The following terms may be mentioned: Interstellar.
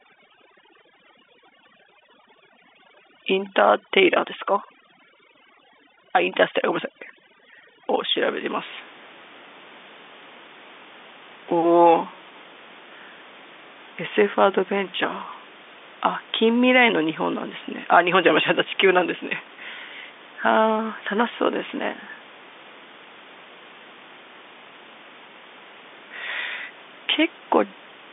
インターテイラーですかあ、インターステラー、ごめんなさい。を調べてます。おお。SF アドベンチャー。あ、近未来の日本なんですね。あ、日本じゃ間違えた。地球なんですね。ああ、楽しそうですね。結構、